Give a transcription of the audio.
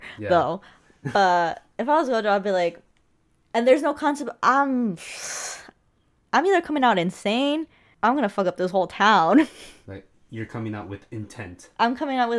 yeah. though. But if I was Gojo, I'd be like, and there's no concept. I'm, I'm either coming out insane. I'm gonna fuck up this whole town. Like you're coming out with intent. I'm coming out with